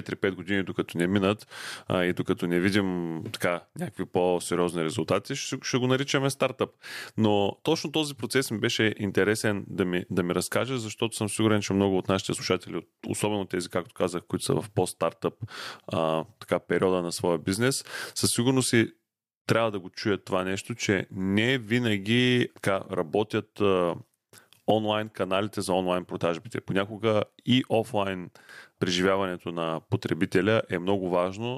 4-5 години, докато не минат а, и докато не видим така някакви по-сериозни резултати, ще, ще го наричаме стартъп. Но точно този процес ми беше интересен да ми, да ми разкаже, защото съм сигурен, че много от нашите слушатели, особено тези, както казах, които са в по-стартъп а, така, периода на своя бизнес, със сигурност и трябва да го чуят това нещо, че не винаги така, работят а, онлайн каналите за онлайн продажбите. Понякога и офлайн преживяването на потребителя е много важно